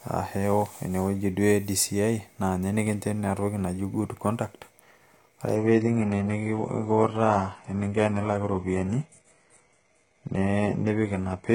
aashu enewueji duo e DCI naa ninye nikincho ina toki naji good conduct ore ake piijing ine nikiutaa eninko enilak iropiyiani nee nipik ina